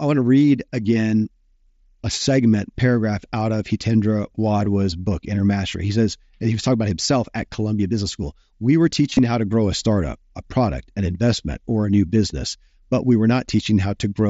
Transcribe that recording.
I want to read again a segment, paragraph out of Hitendra Wadhwa's book, Inner Mastery. He says, and he was talking about himself at Columbia Business School. We were teaching how to grow a startup, a product, an investment, or a new business, but we were not teaching how to grow